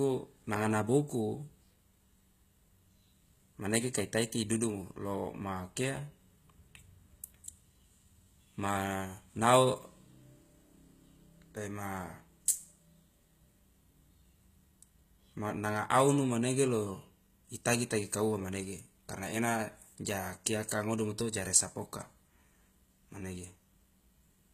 uku nanga nabo uku manege kai taiti idudungu lo ma kia ma nanga aunu manege lo itagi tagi kauwa manege karna ena ja kiaka ngodumu to ja resap oka manege.